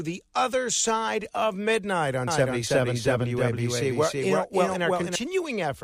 The Other Side of Midnight on 77 WABC. Where, in, well, in our continuing effort